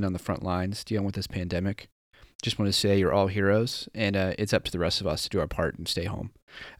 on the front lines dealing with this pandemic. Just want to say you're all heroes, and uh, it's up to the rest of us to do our part and stay home.